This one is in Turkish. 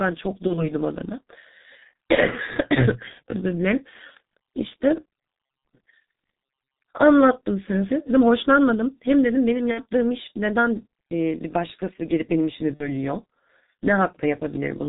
ben çok doluydum o dönem. Özür dilerim. İşte anlattım sırası. Dedim hoşlanmadım. Hem dedim benim yaptığım iş neden e, bir başkası gelip benim işimi bölüyor? Ne hakla yapabilir bunu